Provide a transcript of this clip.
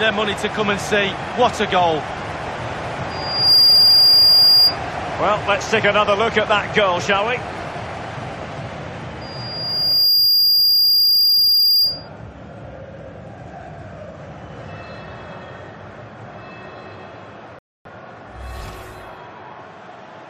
their money to come and see. What a goal. Well, let's take another look at that goal, shall we?